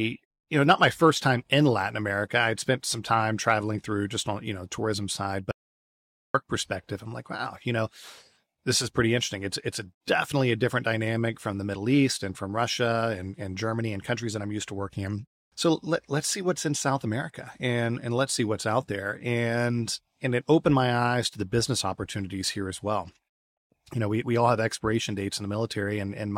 know, not my first time in Latin America. I'd spent some time traveling through just on, you know, tourism side, but work perspective, I'm like, wow, you know, this is pretty interesting. It's it's a, definitely a different dynamic from the Middle East and from Russia and, and Germany and countries that I'm used to working in. So let, let's see what's in South America and, and let's see what's out there. And, and it opened my eyes to the business opportunities here as well. You know, we, we all have expiration dates in the military and, and